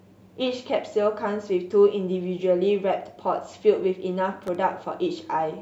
each capsule comes with two individually wrapped pods filled with enough product for each eye